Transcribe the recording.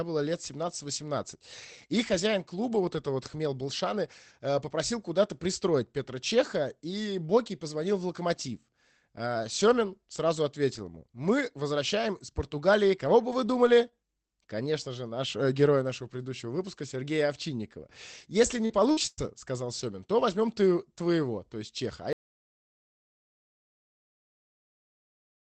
было лет 17-18. И хозяин клуба, вот это вот Хмел Булшаны, э, попросил куда-то пристроить Петра Чеха, и Боки позвонил в «Локомотив». Э, Семин сразу ответил ему, мы возвращаем из Португалии, кого бы вы думали? Конечно же, наш э, герой нашего предыдущего выпуска Сергея Овчинникова. Если не получится, сказал Семин, то возьмем ты, твоего, то есть Чеха. А